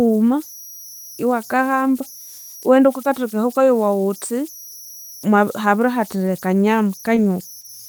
kawuma iwakahamba iwaghenda wukakatheka ahawukayowa wuthi mwa habirihathira akanyama kanyoho